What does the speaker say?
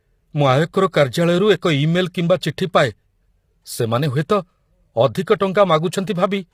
ମୁଁ ଆୟକର କାର୍ଯ୍ୟାଳୟରୁ ଏକ ଇମେଲ କିମ୍ବା ଚିଠି ପାଏ, ସେମାନେ ହୁଏତ ଅଧିକ ଟଙ୍କା ମାଗୁଛନ୍ତି ଭାବି